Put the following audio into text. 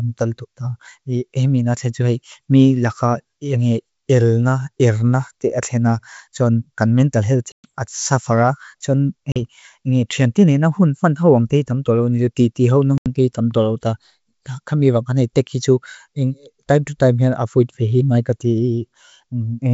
tamta lutuk ta. AMA na tsa tsu hii, mi laka ngi elna, erna te atlena. Zaan kan mental health atsafara. Zaan ngi triantine na hon fanta hoang tei tamta lutuk. Nilo titi hoang na tei tamta lutuk ta. Kami wakana hii tek hitu, time to time hii afuit ve hii maikati,